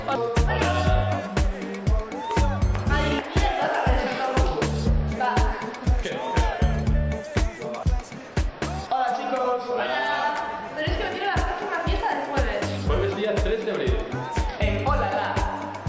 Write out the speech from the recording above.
Eh, hola